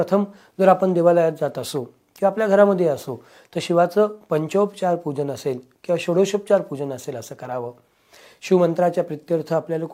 जर आपण देवालयात जात असू किंवा आपल्या घरामध्ये असो तर शिवाचं पंचोपचार पूजन असेल किंवा षोडशोपचार पूजन असेल असं करावं शिवमंत्राच्या प्रित्यर्थ आपल्याला